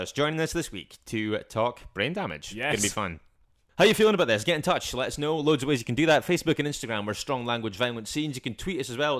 joining us this week to talk brain damage. Yes. It's going to be fun. How you feeling about this? Get in touch. Let us know. Loads of ways you can do that. Facebook and Instagram we are Strong Language Violent Scenes. You can tweet us as well at